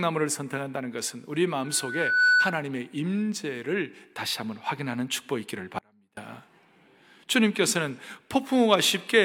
선택한다는 것은 우리 마음속에 하나님의 임재를 다시 한번 확인하는 축복이 있기를 바랍니다. 주님께서는 폭풍우가 쉽게